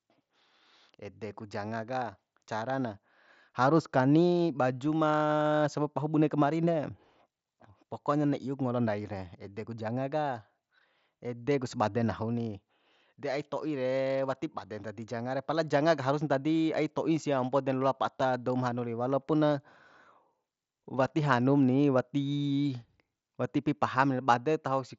ede ku janga ka carana harus kani baju ma samap pahu bune kemarin de pokonya na iuk ngolo ndai re ede ku janga ka ede ku sbade nahu ni de ai to'i re watip bade ntadi janga pala janga ka harus ntadi ai to'i sia ompo den loa pata doum hanu re walo puna wati hanum ni wati wati pi paham bade tahok si